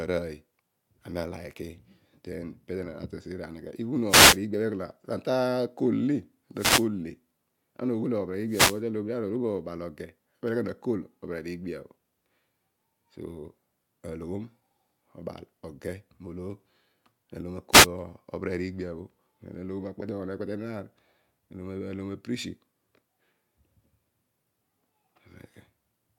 ana oki pezo enaan ato aseeri aghol eneghe. paar obho obheneer iigbia bho ekana ana ta kol ni. kana olghomio mo. bal oge kana tabol eko kana akol so loghom obal oge lana aloghom akol obhewe iigbiabho. lana aloghom akpele nomi ekpele tenaam. aloghom apneachi